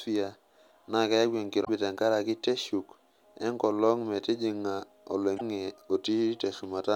naa keyau enkirobi tenkaraki teshuk enkolong metijinga oloingnage otii teshumata